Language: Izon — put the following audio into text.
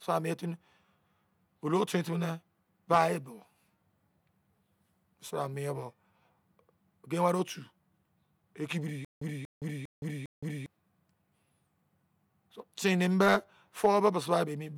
bra mien timi olo ten timi neba bo mise bra mien bo oge ware otu eki biri ten ne be fou bebe mise bra ke emi